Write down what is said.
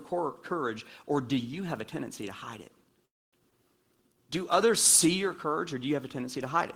courage, or do you have a tendency to hide it? Do others see your courage, or do you have a tendency to hide it?